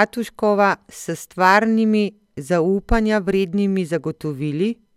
Bratuškova s stvarnimi, zaupanja vrednimi zagotovili?